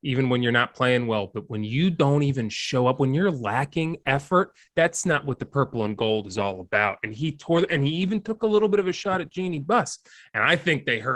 even when you're not playing well. But when you don't even show up, when you're lacking effort, that's not what the purple and gold is all about. And he tore, and he even took a little bit of a shot at Jeanie Buss. And I think they heard